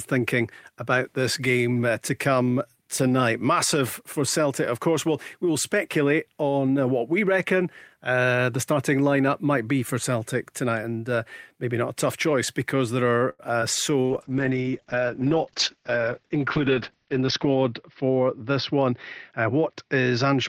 thinking about this game uh, to come tonight. Massive for Celtic, of course. We'll, we will speculate on uh, what we reckon uh, the starting lineup might be for Celtic tonight, and uh, maybe not a tough choice because there are uh, so many uh, not uh, included in the squad for this one. Uh, what is Ange